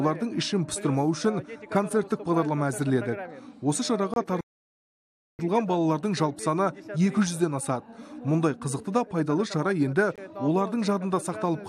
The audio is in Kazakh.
олардың ішін пыстырмау үшін концерттік бағдарлама әзірледік осы шараға тартылған балалардың жалпы саны 200-ден асады мұндай қызықты да пайдалы шара енді олардың жадында сақталып